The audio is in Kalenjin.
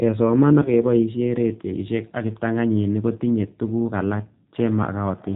Kesoman kepoishe redioishek ak kiptanganyit kotinye tuguk alak che mag'atin